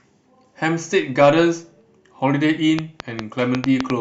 Hampstead Gardens Holiday Inn and Clementi